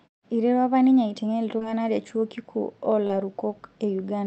Eiterua apa ninye aiteng'e iltung'ana te chuo kikuu oolarukok e Uganda